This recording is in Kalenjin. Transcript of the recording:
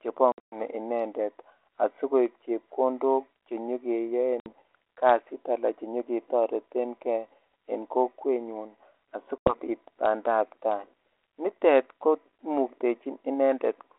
chebongoni inended asikoib chepkondok che nyokeyon jasit ala chenyo ketoreten kei en kokwet nyun asikobit bandaptai nitet komuktechin inended